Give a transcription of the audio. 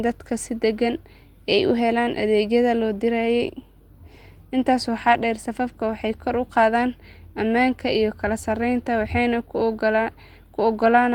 dadka si degan ay u helaan adeegyada loo diyaariyey. Intaas waxaa dheer safafku waxay kor u qaadaan ammaanka iyo kala sarreynta waxayna kuu oggolaanayaan